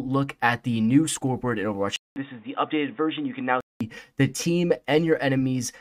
look at the new scoreboard in Overwatch 2. This is the updated version. You can now see the team and your enemies,